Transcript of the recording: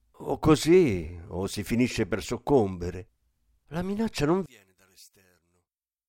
O così, o si finisce per soccombere. La minaccia non viene dall'esterno,